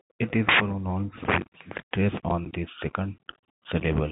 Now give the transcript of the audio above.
It is pronounced with stress on the second syllable.